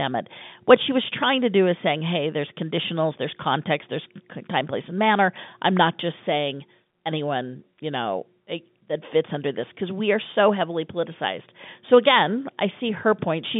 it. What she was trying to do is saying, "Hey, there's conditionals, there's context, there's time, place, and manner." I'm not just saying anyone, you know, that fits under this because we are so heavily politicized. So again, I see her point. She's